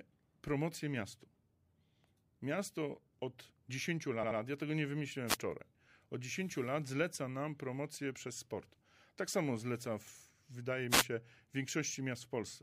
promocję miastu. Miasto od 10 lat, ja tego nie wymyśliłem wczoraj, od 10 lat zleca nam promocję przez sport. Tak samo zleca, w, wydaje mi się, w większości miast w Polsce.